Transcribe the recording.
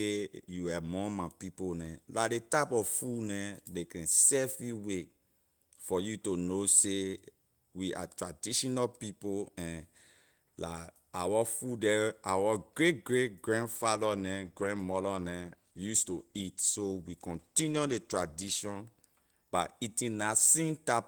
say you among my people neh la ley type of food neh ley can serve you with for you to know say we are traditional people and la our food there our great great grand father neh grand mother neh use to eat so we continue ley tradition by eating la same typa